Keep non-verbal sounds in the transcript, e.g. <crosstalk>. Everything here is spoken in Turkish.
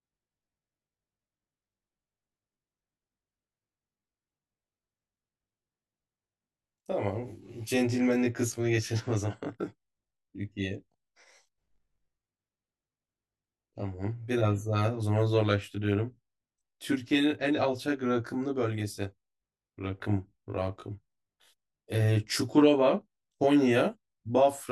Tamam. Centilmenlik kısmını geçelim o zaman. <laughs> Türkiye. Tamam. Biraz daha o zaman zorlaştırıyorum. Türkiye'nin en alçak rakımlı bölgesi. Rakım, rakım. Ee, Çukurova, Konya, Bafra,